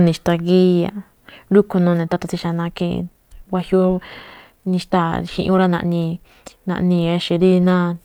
nuni̱i̱ xtagíya̱ꞌ, rúꞌkhue̱n nune̱ táta̱ tsí xanáá ikhiin. Wajiúú nixtáa xi̱ꞌñúꞌ rá, naꞌnii̱, naꞌnii̱ exe̱ rí ná